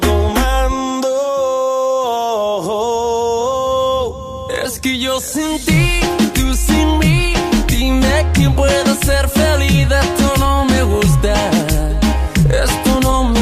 es que yo sentí, ti, tú sin mí, dime quién puede ser feliz. Esto no me gusta, esto no me